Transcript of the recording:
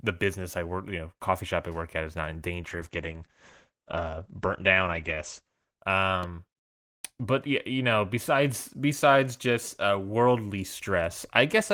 the business I work, you know, coffee shop I work at is not in danger of getting uh burnt down i guess um, but you know, besides besides just uh, worldly stress, I guess